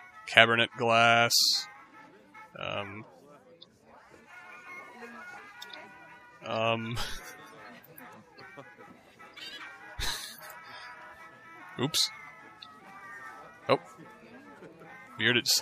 Cabernet glass, um, um. Oops. Oh. Bearded